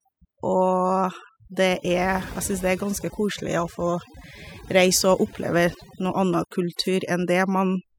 Og det er jeg synes det er ganske koselig å få reise og oppleve noe anna kultur enn det man